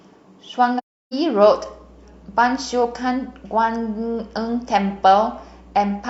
Swanage Road Ban Siew San Kuan Im Tng Temple and